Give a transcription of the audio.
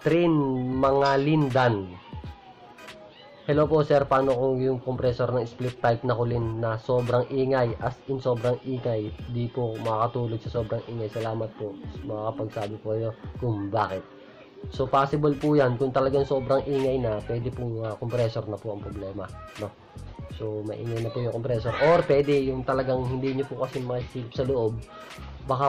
Katrin Mangalindan, Hello po sir, paano kung yung compressor ng split type na kulin na sobrang ingay, as in sobrang ingay, di po makakatulog sa sobrang ingay. Salamat po, makakapagsabi po kayo kung bakit. So possible po yan, kung talagang sobrang ingay na, pwede po uh, compressor na po ang problema. No? So maingay na po yung compressor. Or pwede yung talagang hindi nyo po kasi makasilip sa loob, baka